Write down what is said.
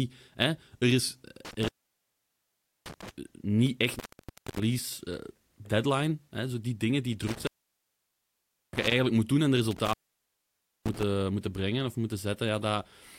niet... Hè, er, is, niet echt release deadline. Hè, zo die dingen die druk eigenlijk moet doen en de resultaten moeten, moeten brengen of moeten zetten. Ja, dat,